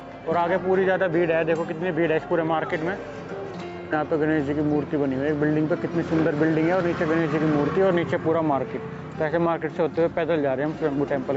है और आगे पूरी ज़्यादा भीड़ है देखो कितनी भीड़ है इस पूरे मार्केट में यहाँ पे गणेश जी की मूर्ति बनी हुई है बिल्डिंग पे कितनी सुंदर बिल्डिंग है और नीचे गणेश जी की मूर्ति और नीचे पूरा मार्केट पैसे मार्केट से होते हुए पैदल जा रहे हैं हम स्वयंभू टेम्पल